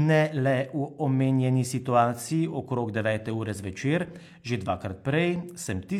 ne le v omenjeni situaciji okrog devete ure zvečer, že dvakrat prej sem